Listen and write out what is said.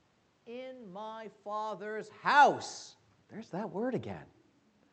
In my Father's house, there's that word again,